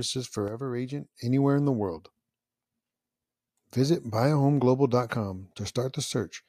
Forever agent anywhere in the world. Visit buyahomeglobal.com to start the search